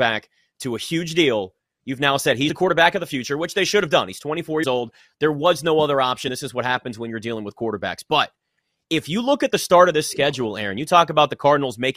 to a huge deal. You've now said he's the quarterback of the future, which they should have done. He's 24 old. There was no other option. This is what happens when you're dealing with quarterbacks. But if you look at the start of this schedule, Aaron, you talk about the Cardinals making